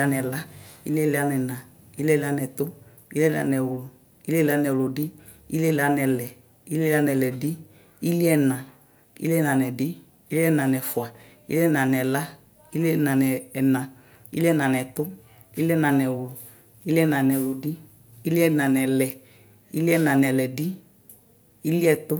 nɛla, iliela nɛna, iliela nɛtɔ, iliela nɛwu, iliela nɛwlʋdi, iliela nɛlɛ, iliela nɛlɛdi, iliena, iliena nɛdi, iliena nɛfʋa, iliena nɛla, iliena nɛena, iliena nɛtʋ, iliena nɛwlu, iliena nɛwludi, iliena nɛlɛ, iliena nɛlɛdi, iliɛtʋ,